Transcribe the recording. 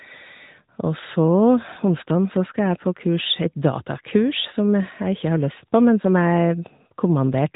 Og så, onsdagen så skal jeg på kurs, et datakurs som jeg ikke har lyst på, men som jeg er kommandert